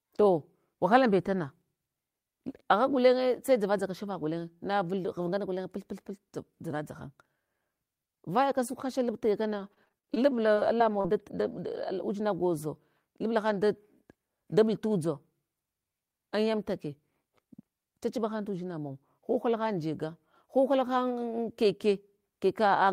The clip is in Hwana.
to wahalan mbetana, agha gulenye sai dzava dzaka shanfagh gulenye, navulghv ngana gulenye puth puth puth dzanadza han, vaya kasuk hasha laptaya kana labla alamawa da da udzina gwozo, labla han da daɓul tudza an yamtake chachiɓa han tudzinamau huhla han jega, huhla han an keke, keka a